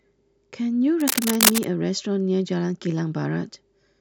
can you recommend me a restaurant near Jalan Kilang Barat